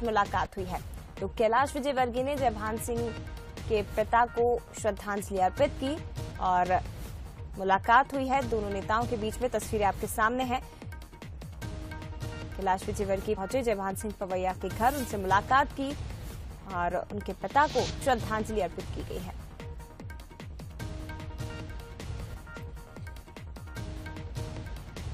मुलाकात हुई है तो कैलाश विजयवर्गीय ने जयभान सिंह के पिता को श्रद्धांजलि अर्पित की और मुलाकात हुई है दोनों नेताओं के बीच में तस्वीरें आपके सामने हैं कैलाश विजयवर्गीय पहुंचे जयभान सिंह पवैया के घर उनसे मुलाकात की और उनके पिता को श्रद्धांजलि अर्पित की गई है